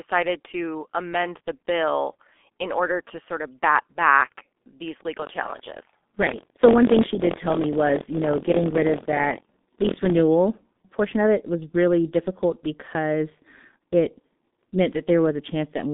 decided to amend the bill in order to sort of bat back these legal challenges. Right. So one thing she did tell me was, you know, getting rid of that lease renewal portion of it was really difficult because it meant that there was a chance that